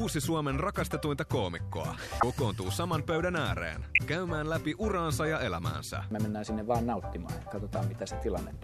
Uusi Suomen rakastetuinta koomikkoa kokoontuu saman pöydän ääreen käymään läpi uraansa ja elämäänsä. Me mennään sinne vaan nauttimaan ja katsotaan, mitä se tilanne